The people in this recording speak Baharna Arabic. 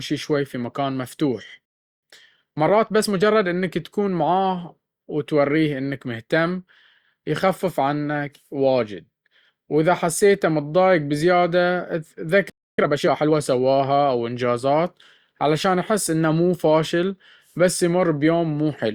شوي في مكان مفتوح. مرات بس مجرد إنك تكون معاه وتوريه إنك مهتم، يخف عنه كثير. وإذا حسيته مضايق بزيادة، أذكره بأشياء حلوة سواها أو أنجازاته، عشان يحس إنه مو فاشل، بس يمر بيوم مو